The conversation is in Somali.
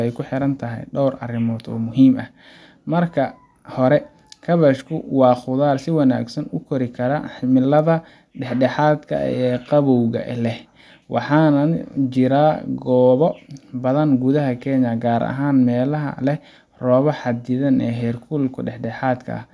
ay ku xiran tahay dhowr arrimood oo muhiim ah. Marka hore, kaabashku waa khudaar si wanaagsan u kori karta cimilada dhexdhexaadka ah ee qabowga leh, waxaana jira goobo badan gudaha Kenya gaar ahaan meelaha leh roob xadidan iyo heerkul dhexdhexaad ah